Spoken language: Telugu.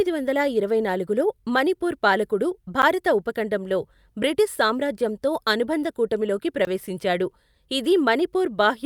వందల ఇరవై నాలుగులో, మణిపూర్ పాలకుడు భారత ఉపఖండంలో బ్రిటిష్ సామ్రాజ్యంతో అనుబంధ కూటమిలోకి ప్రవేశించాడు, ఇది మణిపూర్ బాహ్య